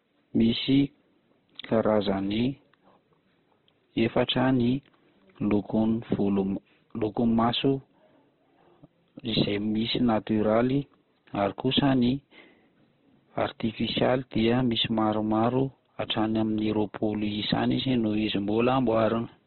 Misy karazany efatra ny lokon'ny volo m- loko maso izay misy natoraly ary kosa ny artifisialy misy maromaro hatrany amin'ny roapolo isa any izy noho izy mbola hamboarina.